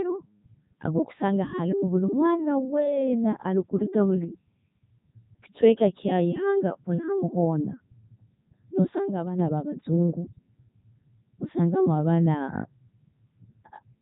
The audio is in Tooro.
agu oksanga harumu buri mwaana weena akuruga mu buri kicweeka kihanga ryoona, nosangamu abaana abaabajungu, nosangamu abaana,